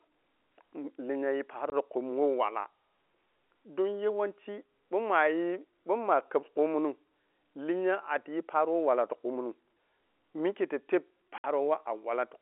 lenya yi paro ti khumun wei wala don yawanci ɓou mah yi bou ma kheb chumun’m lenya a’tiyi paro min wala ti chumun’m mikke ta teb paro woh awala’m tu